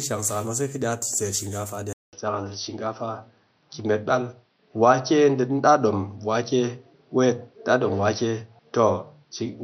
shang sakal mwase, ka iya seet shinkafa dia, sakal shinkafa ki met ɓal, wake ɗi daa dom wake weet, daa a dom wake, to